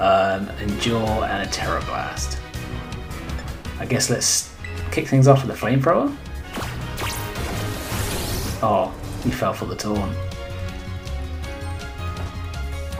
Um, Endure and a Tera Blast. I guess let's kick things off with a Flamethrower. Oh, he fell for the Taunt.